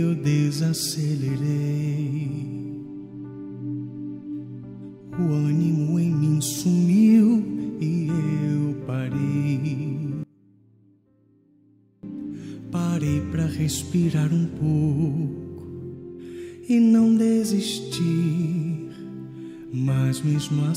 eu desacelerei. O ânimo em mim sumiu e eu parei. Parei para respirar um pouco e não desistir, mas mesmo